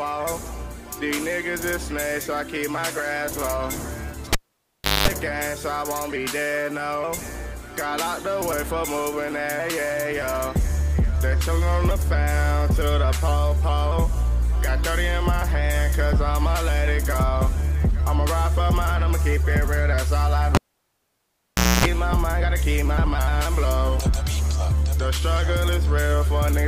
fall. These niggas is snakes, so I keep my grass low. the game, so I won't be dead, no. Got out the way for moving that, yeah, yo. They took on the fan to the po-po. Got 30 in my hand, cause I'ma let it go. I'ma ride for mine, I'ma keep it real, that's all I ease my mind, gotta keep my mind blow. The struggle is real for a nigga